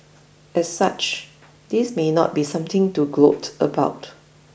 as such this may not be something to gloat about